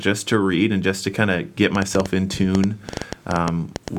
just to read and just to kind of get myself in tune um,